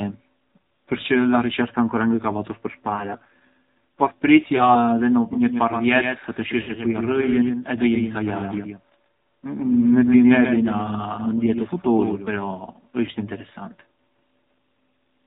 përçë la ricerca ancora ngë ka vatur përpara, por prisja edhe njetr parë vjet sa të shihja ku jarrëjën e dejë e ncajarja, ngë e di na mënd jetë u futuru però isht interessanti.